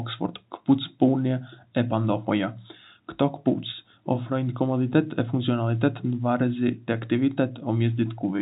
oxford, këpucë pune e pantofla. Ktò këpucë ofrojndë komoditet e funksionalitet ndë varësi të aktivitetit o mjedisit ku